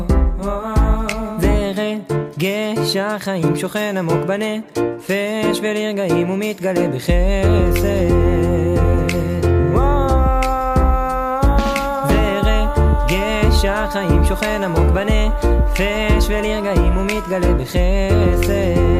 שהחיים שוכן עמוק בנפש, ולרגעים הוא מתגלה בחסד. ורגש החיים שוכן עמוק בנפש, ולרגעים הוא מתגלה בחסד.